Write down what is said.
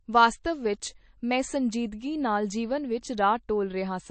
ਵਾਸਤਵ ਵਿਚ, ਮੈਂ ਸੰਜ਼ੀਦਗੀ ਨਾਲ ਜੀਵਨ ਵਿਚ ਰਾਹ ਟੋਲ ਰਿਹਾ